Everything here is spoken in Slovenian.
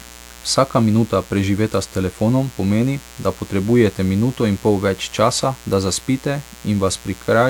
Vsaka minuta, preživeta s telefonom, pomeni, da potrebujete minuto in pol več časa, da zaspite, in vas prikrajša